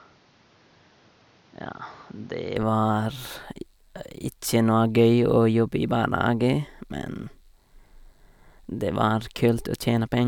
Ja, det var i ikke noe gøy å jobbe i barnehage, men det var kult å tjene